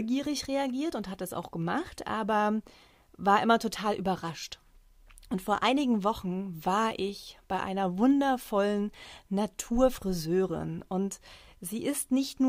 neugierig reagiert und hat das auch gemacht, aber war immer total überrascht. Und vor einigen Wochen war ich bei einer wundervollen Naturfriseurin. Und sie ist nicht